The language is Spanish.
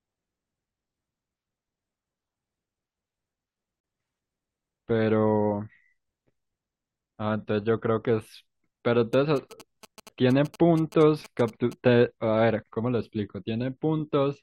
pero Ah, entonces yo creo que es, pero entonces ah, tiene puntos, que obtu- te- a ver, ¿cómo lo explico? Tiene puntos